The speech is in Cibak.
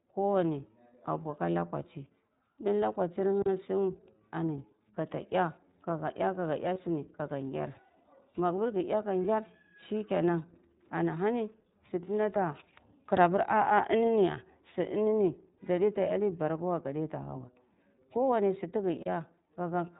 Kowani abu ka lokachi ini lokachi sini ani gata eh ka ga ka ga eh suni ka ngar mapir gi eh ka ngar shikenan ana hani ban suti ndata kara par ah ah inini su inini zadiya ta enai barka wa ga diya ta ha weh kowani su ta ga eh ka gan